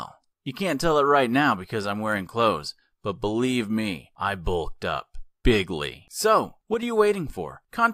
You can't tell it right now because I'm wearing clothes, but believe me, I bulked up bigly. So, what are you waiting for?